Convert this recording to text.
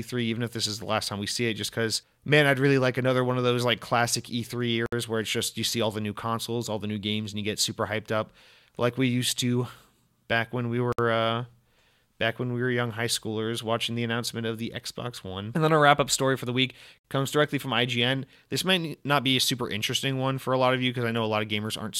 E3, even if this is the last time we see it, just because man, I'd really like another one of those like classic E3 years where it's just you see all the new consoles, all the new games, and you get super hyped up like we used to back when we were uh back when we were young high schoolers watching the announcement of the Xbox One. And then our wrap up story for the week comes directly from IGN. This might not be a super interesting one for a lot of you because I know a lot of gamers aren't